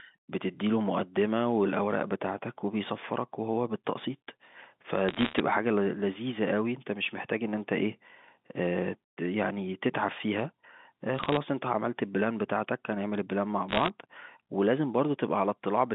بتديله مقدمة والأوراق بتاعتك وبيصفرك وهو بالتقسيط فدي بتبقى حاجة ل- لذيذة قوي انت مش محتاج ان انت ايه آه، ت- يعني تتعب فيها آه، خلاص انت عملت البلان بتاعتك هنعمل البلان مع بعض ولازم برضو تبقى على اطلاع